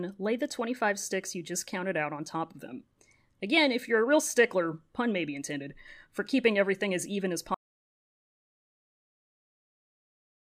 lay the 25 sticks you just counted out on top of them. Again, if you're a real stickler, pun may be intended, for keeping everything as even as